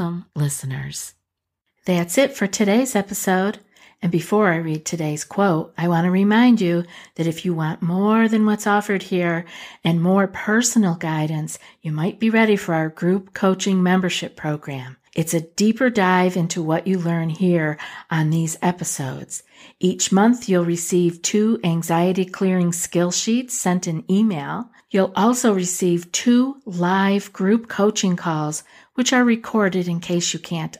listeners. That's it for today's episode. And before I read today's quote, I want to remind you that if you want more than what's offered here and more personal guidance, you might be ready for our group coaching membership program. It's a deeper dive into what you learn here on these episodes. Each month, you'll receive two anxiety clearing skill sheets sent in email. You'll also receive two live group coaching calls, which are recorded in case you can't